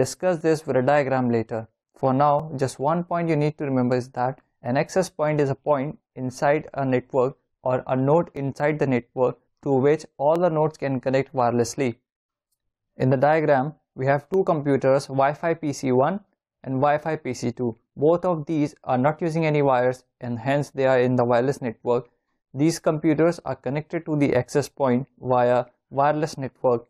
discuss this with a diagram later. For now, just one point you need to remember is that an access point is a point inside a network or a node inside the network to which all the nodes can connect wirelessly. In the diagram, we have two computers Wi-Fi PC1 and Wi-Fi PC2. Both of these are not using any wires and hence they are in the wireless network. These computers are connected to the access point via wireless network